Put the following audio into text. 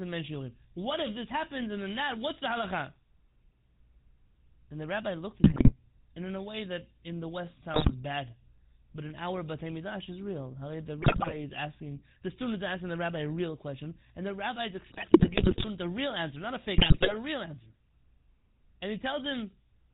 in men what if this happens and then that, what's the halacha? And the rabbi looked at him, and in a way that in the West sounds bad, but in our Batei is real. The rabbi is asking, the student is asking the rabbi a real question, and the rabbi is expected to give the student a real answer, not a fake answer, a real answer. And he tells him,